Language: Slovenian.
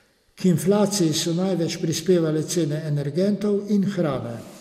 K inflaciji so največ prispevale cene energentov in hrane.